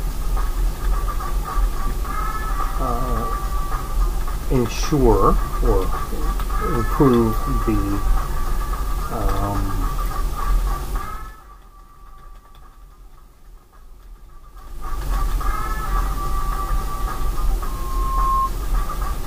Uh, ensure or improve the um,